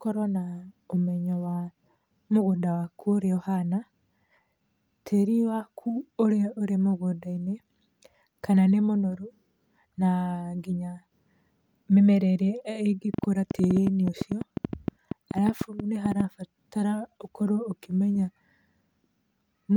ũkorwo na ũmenyo wa mũgũnda wakũ ũrĩa ũhana, tĩĩri wakũ ũrĩa ũrĩ mũgũnda-inĩ, kana nĩ mũnoru na nginya mĩmera ĩrĩa ĩngĩkũra tĩĩri-inĩ ũcio. Arabu, nĩ harabata ũkorwo ũkĩmenya